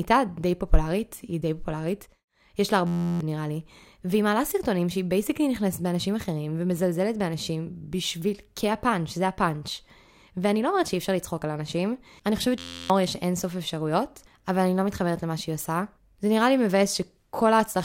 נהייתה די פופולרית, היא די פופולרית, יש לה הרבה נראה לי, והיא מעלה סרטונים שהיא בייסיקלי נכנסת באנשים אחרים ומזלזלת באנשים בשביל, כהפאנץ', זה הפאנץ'. ואני לא אומרת שאי אפשר לצחוק על אנשים, אני חושבת יש אינסוף אפשרויות, אבל אני לא מתחברת למה שהיא עושה. זה נראה לי מבאס שכל ההצלחה